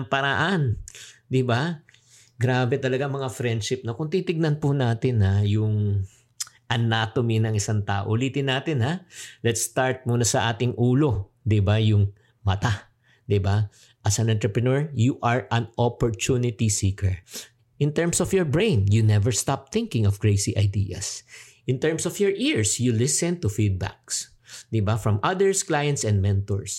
paraan. 'Di ba? Grabe talaga mga friendship na kung titignan po natin ha, yung anatomy ng isang tao. Ulitin natin ha. Let's start muna sa ating ulo, 'di ba? Yung mata, 'di ba? As an entrepreneur, you are an opportunity seeker. In terms of your brain, you never stop thinking of crazy ideas. In terms of your ears, you listen to feedbacks. Diba? From others, clients, and mentors.